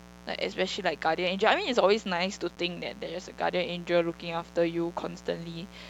like especially like guardian angel I mean it's always nice to think that there is a guardian angel looking after you constantly